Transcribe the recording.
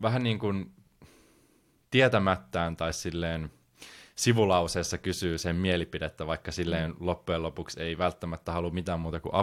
vähän niin kuin tietämättään tai silleen sivulauseessa kysyy sen mielipidettä, vaikka silleen mm. loppujen lopuksi ei välttämättä halua mitään muuta kuin